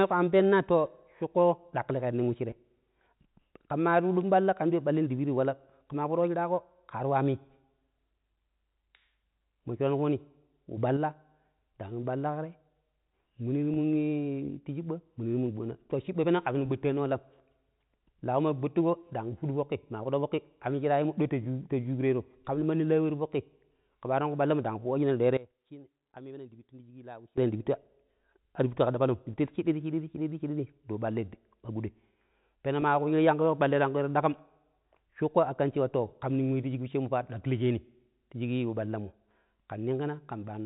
ani penna to shuƙƙo dakkilkeero nong wucirei. Ke maa ti fuɗi yun ɓalla ƙen ndi we ballai ndi pittu wala ke maa foɗo shiraa ƙo kaar wa aamim, ma shuran kuuni wa ɓalla dang yun ɓalla ka te nmuni ti cibba nmuni ti mun gbuɗɗina to, ciɓɓa peneg a pena gbuttaani walam. Laau maa gbuttuƙo dang fuɗu foƙƙi, maa foɗuƙo foƙƙi aam shita yeemmo doi ta shuuƙirero. Kam nong laa mandi la we ti fokki, ke maa tangko ɓallamo ƙen dang foojina ndang ruwero yei aami peneng ndi pittum ti shik laa wosshirei ar pittu ka ɗabalum ndi pittu shidir - shirdir - shidir ndi yu ballai ka kudoi. Peneng maa kushira shin ƙa weeko ballai tangƙo yuweero dakam shuƙƙo akan cewa to, kam ti shik wucemmo ta ɗaƙƙil ƙeeni ti shik wu ɓallammo, ƙen ningkina ƙen ɓaanna,